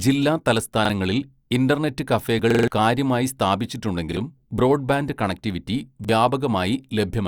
ജില്ലാ തലസ്ഥാനങ്ങളിൽ ഇന്റർനെറ്റ് കഫേകൾ കാര്യമായി സ്ഥാപിച്ചിട്ടുണ്ടെങ്കിലും, ബ്രോഡ്ബാൻഡ് കണക്റ്റിവിറ്റി വ്യാപകമായി ലഭ്യമല്ല.